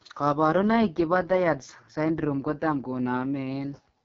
Kabarunaik chebo Tietze syndrome kotam koname en